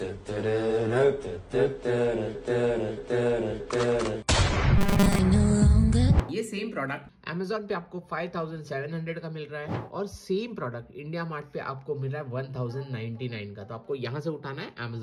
product Amazon पे आपको 5,700 का मिल रहा है और सेम प्रोडक्ट इंडिया मार्ट पे आपको मिल रहा है 1,099 का तो आपको यहाँ से उठाना है अमेजोन